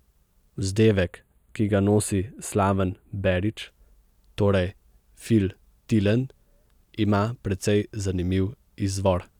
Vzdevek, ki ga nosi Slaven Berič, torej Fil Tilen, ima precej zanimiv izvor.